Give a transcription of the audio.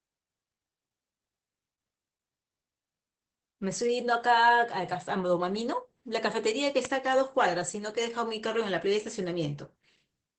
Me estoy yendo acá al café, a Domamino, la cafetería que está acá a dos cuadras, sino que he dejado mi carro en la playa de estacionamiento.